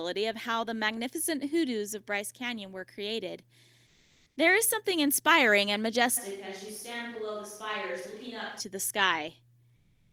of how the magnificent hoodoos of Bryce Canyon were created, there is something inspiring and majestic as you stand below the spires looking up to the sky